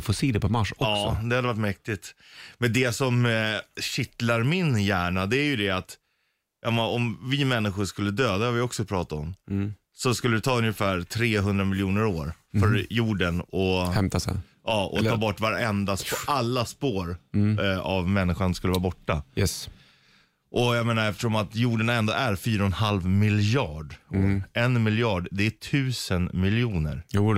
på Mars också. Ja, det hade varit mäktigt. Men det som eh, kittlar min hjärna, det är ju det att ja, om vi människor skulle dö, det har vi också pratat om, mm. så skulle det ta ungefär 300 miljoner år för mm. jorden att Hämta sig. Ja, och ta bort varenda, spår, alla spår mm. eh, av människan skulle vara borta. Yes. Och jag menar eftersom att jorden ändå är 4,5 miljard. år. Mm. En miljard, det är tusen miljoner. Jo